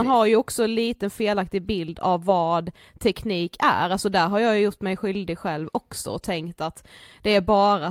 har ju också en liten felaktig bild av vad teknik är, alltså där har jag gjort mig skyldig själv också och tänkt att det är bara